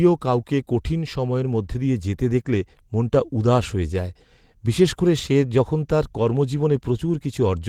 কাউকে কঠিন সময়ের মধ্য দিয়ে যেতে দেখলে মনটা উদাস হয়ে যায়, বিশেষ করে সে যখন তার কর্মজীবনে প্রচুর কিছু অর্জন